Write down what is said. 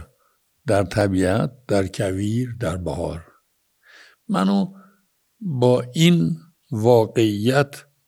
در طبیعت در کویر در بهار منو با این واقعیت